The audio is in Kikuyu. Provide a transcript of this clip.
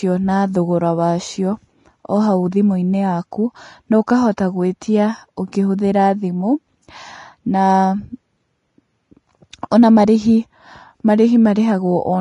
na thogora wacio o hau thimũ-inĩ yaku na ũkahota gũĩtia ũkĩhũthĩra thimũ, na ona marĩhi , marĩhi marĩhagwo